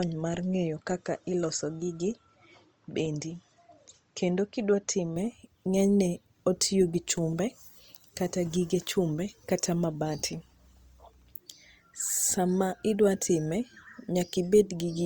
lony mar ng'eyo kaka iloso gigi bendi, kendo ka idwa time ng'enyne otiyo gi chumbe kata gige chumbe kata mabati. Sama idwa time nyaka ibed gi